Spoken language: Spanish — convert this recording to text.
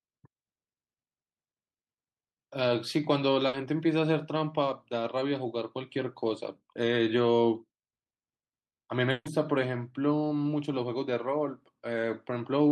Ah, sí, cuando la gente empieza a hacer trampa, da rabia jugar cualquier cosa. Eh, yo, a mí me gusta, por ejemplo, mucho los juegos de rol. Eh, por ejemplo,